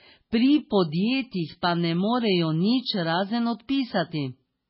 Pri podjetjih pa ne morejo nič, razen odpisati.